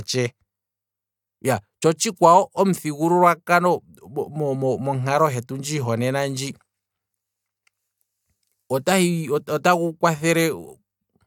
tshee, iyaa, tsho otshikwawo omuthigululwakalo mo- mo- monkalo hetu ndjii honena ndji, otagu kwathele